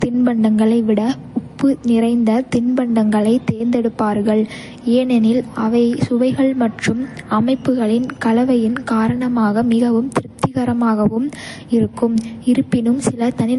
தின்பண்டங்களை விட உப்பு நிறைந்த தின்பண்டங்களைத் தேர்ந்தெடுப்பார்கள், ஏனெனில் அவை சுவைகள் மற்றும் அமைப்புகளின் கலவையின் காரணமாக மிகவும் திருப்திகரமாகவும் திருப்திகரமாகவும் இருக்கும். இருப்பினும், சில